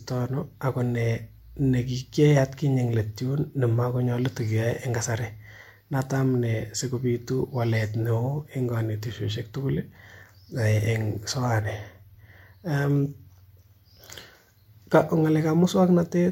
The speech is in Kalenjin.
ano akonee nekikyae en let yuun nemakontalu takeyae en kasari noton amunee sikopitu walet neoo en kanetisosiek tugul en soet ni ng'alekab musuaknotet